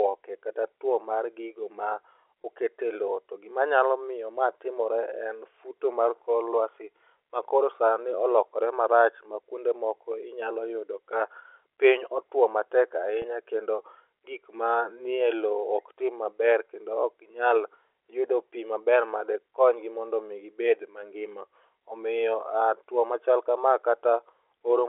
oboke kata two mar gigo ma oket e lowo to gima nyalo miyo mae timore en futo mar kor luasi makoro sani olokore marach ma kuonde moko inyalo yudo ka piny otuo matek ahinya kendo gik manie lowo ok tim maber kendo ok ginyal yudo pi maber madikonygi mondo gibed mangima omiyo tuo machal kama kata oro